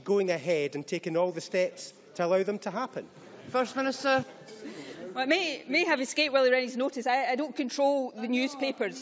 going ahead and taking all the steps to allow them to happen? First Minister. Well, it may, may have escaped Willie Rennie's notice. I, I don't control the newspapers.